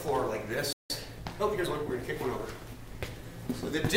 floor like this. Oh, here's one, we're gonna kick one over. So the